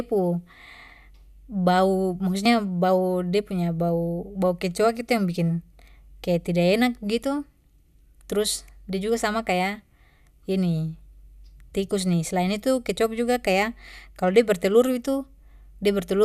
pu bau, maksudnya bau, de punya bau, bau kecoak itu yang bikin kaya tidak enak begitu, terus da juga sama kayak tikus ni. Selain itu kecoak juga kaya kalau da bertelur itu, de bertelur